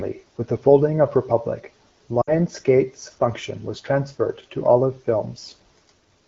with the folding of Republic, Lionsgate's function was transferred to Olive Films.